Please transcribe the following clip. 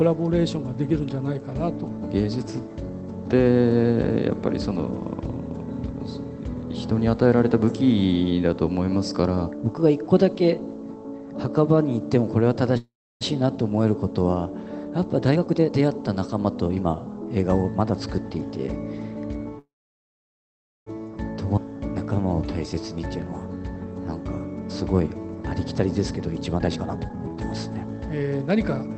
ラボレーションができるんじゃないかなと芸術ってやっぱりその人に与えられた武器だと思いますから僕が一個だけ墓場に行ってもこれは正しいなと思えることはやっぱ大学で出会った仲間と今映画をまだ作っていて友仲間を大切にっていうのはなんかすごいありきたりですけど一番大事かなと思ってますね、えー、何か